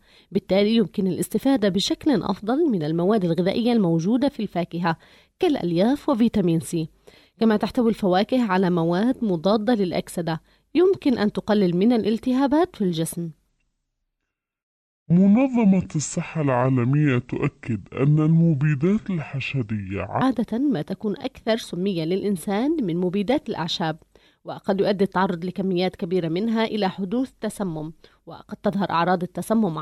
بالتالي يمكن الاستفادة بشكل أفضل من المواد الغذائية الموجودة في الفاكهة كالألياف وفيتامين سي كما تحتوي الفواكه على مواد مضادة للأكسدة يمكن أن تقلل من الالتهابات في الجسم. منظمة الصحة العالمية تؤكد أن المبيدات الحشرية عادة ما تكون أكثر سمية للإنسان من مبيدات الأعشاب، وقد يؤدي التعرض لكميات كبيرة منها إلى حدوث تسمم، وقد تظهر أعراض التسمم